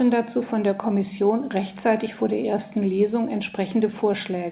dazu von der Kommission rechtzeitig vor der ersten Lesung entsprechende Vorschläge.